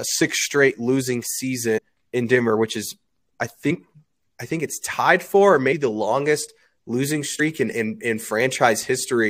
six straight losing season in Denver, which is I think I think it's tied for or maybe the longest losing streak in in, in franchise history.